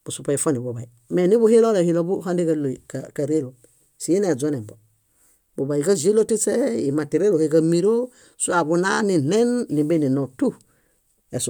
Busupo ifo niḃuḃay. Mee niḃuhilolehilo buhande ġáloy ká- káreelom. Si ieneźonembo, buḃayu ġáĵelo tiśe, imaterieluhe ġámiro, sua ḃunaa, niɭen nímbie nino tú,